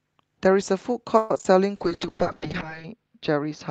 there is a food court selling Ketupat behind Jeri's